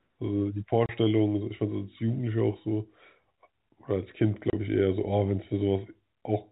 Also die Vorstellung, also ich fand es als Jugendlicher auch so, oder als Kind glaube ich eher so, oh, wenn es für sowas auch